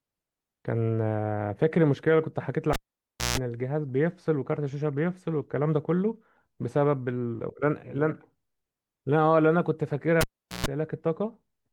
كان آه، فاكر المشكلة اللي كنت حكيت لك ان الجهاز بيفصل وكارت الشاشة بيفصل والكلام ده كله بسبب ال... اللي انا اللي انا اللي أنا- اه اللي انا كنت فاكرها استهلاك الطاقة